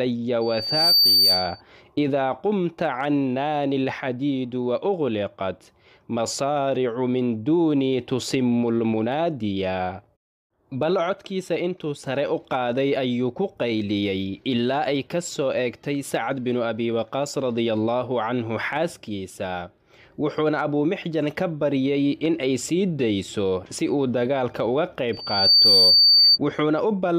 calaya wathaaqiya idaa qumta cannaani alxadiidu wa uqliqat masaaricu min duunii tusimu lmunaadiya bal codkiisa intuu sare u qaaday ayuu ku qayliyey ilaa ay ka soo eegtay sacad binu abi waqaas radiallaahu canhu xaaskiisa wuxuuna abuumixjan ka baryey in ay sii dayso si uu dagaalka uga qayb qaato wuxuuna u ballan